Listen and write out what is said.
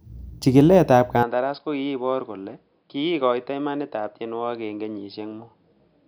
Chigiletab kandaras kokibor kole kikoito imandab tienwogikyik en kenyisiek mut.